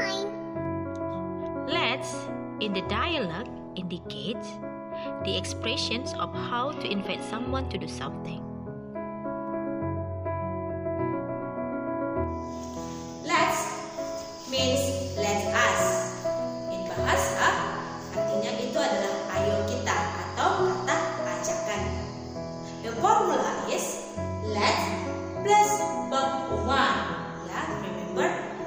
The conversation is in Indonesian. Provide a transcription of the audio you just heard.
mind. Let's, in the dialogue, indicate the expressions of how to invite someone to do something. Let's means let us. In bahasa, artinya itu adalah ayo kita atau kata ajakan. The formula is let plus verb one.